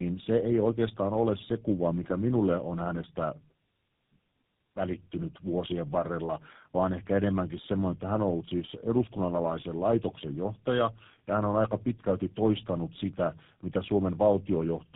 niin se ei oikeastaan ole se kuva, mikä minulle on hänestä välittynyt vuosien varrella, vaan ehkä enemmänkin semmoinen, että hän on ollut siis eduskunnan alaisen laitoksen johtaja, ja hän on aika pitkälti toistanut sitä, mitä Suomen valtiojohto